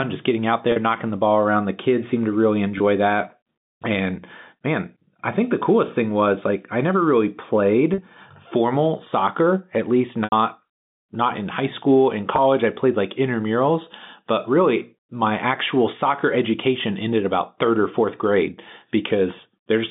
just getting out there, knocking the ball around. The kids seemed to really enjoy that. And man, I think the coolest thing was like I never really played formal soccer, at least not not in high school in college i played like intramurals but really my actual soccer education ended about third or fourth grade because there just